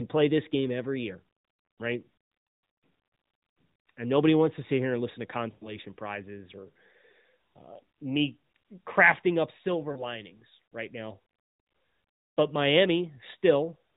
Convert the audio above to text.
play this game every year, right? And nobody wants to sit here and listen to consolation prizes or uh, me crafting up silver linings right now. But Miami still